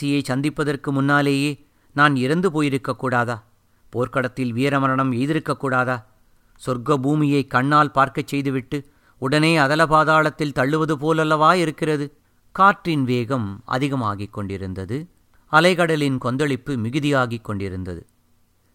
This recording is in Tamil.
சந்திப்பதற்கு முன்னாலேயே நான் இறந்து போயிருக்கக்கூடாதா போர்க்கடத்தில் வீரமரணம் எய்திருக்கக்கூடாதா சொர்க்க பூமியை கண்ணால் பார்க்கச் செய்துவிட்டு உடனே அதல பாதாளத்தில் தள்ளுவது போலல்லவா இருக்கிறது காற்றின் வேகம் அதிகமாகிக் கொண்டிருந்தது அலைகடலின் கொந்தளிப்பு மிகுதியாகிக் கொண்டிருந்தது